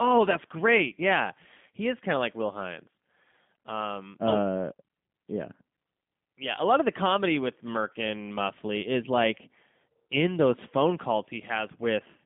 Oh, that's great. Yeah, he is kind of like Will Hines. Um. Oh. Uh, yeah. Yeah. A lot of the comedy with Merkin Muffley is like in those phone calls he has with